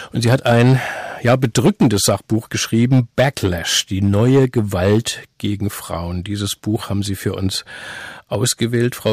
und sie hat ein ja, bedrückendes Sachbuch geschrieben, Backlash, die neue Gewalt gegen Frauen. Dieses Buch haben Sie für uns ausgewählt, Frau